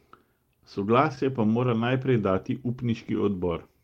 Soglasje pa mora najprej dati upniški odbor.